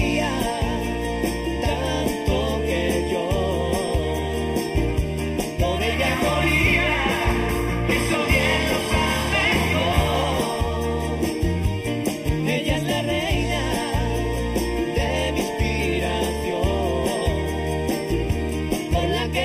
que